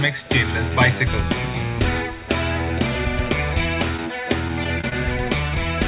chainless bicycle.